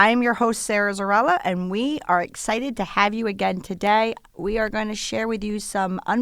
I am your host, Sara Zarrella, and we are excited to have you again today. We are going to share with you some